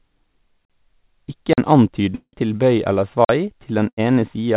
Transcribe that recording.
Ikke en antydning til bøy eller svai, til den ene sida